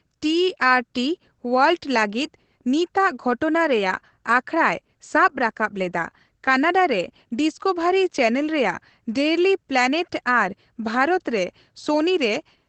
TRT World ᱞᱟᱹᱜᱤᱫ ᱱᱤᱛᱟᱜ ᱜᱷᱚᱴᱚᱱᱟ ᱨᱮᱭᱟᱜ ᱟᱠᱷᱲᱟᱭ ᱥᱟᱵ ᱨᱟᱠᱟᱵ ᱞᱮᱫᱟ, ᱠᱟᱱᱟᱰᱟ ᱨᱮ ᱰᱤᱥᱠᱚᱵᱷᱟᱨᱤ ᱪᱮᱱᱮᱞ ᱨᱮᱭᱟᱜ ᱰᱮᱭᱞᱤ ᱯᱞᱮᱱᱮᱴ ᱟᱨ ᱵᱷᱟᱨᱚᱛ ᱨᱮ ᱥᱳᱱᱤ ᱨᱮ